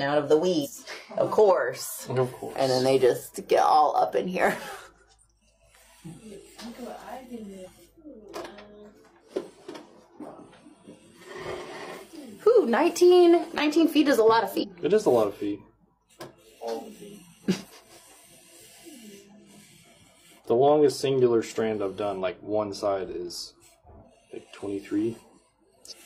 out of the weeds, of course. Of course. And then they just get all up in here. Whew, 19, 19 feet is a lot of feet. It is a lot of feet. the longest singular strand I've done, like one side is like 23.